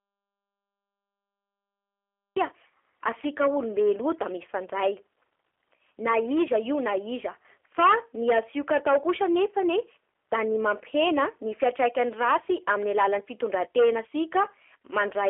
antsika olombelo io da mifandray na iza io na iza. Fa ny azotsika atao kosa nefany e da ny mampihena ny fiantraikan'ny ratsy amin'ny alalan'ny fitondratenatsika mandray